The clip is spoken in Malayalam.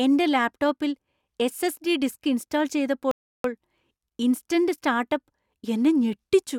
എന്‍റെ ലാപ്ടോപ്പിൽ S S .D. Disk install ചെയ്തപ്പോൾ ഇൻസ്റ്റന്‍റ് സ്റ്റാർട്ടപ്പ് എന്നെ ഞെട്ടിച്ചു.